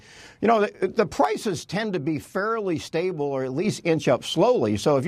you know, the, the prices tend to be fairly stable or at least inch up slowly. So if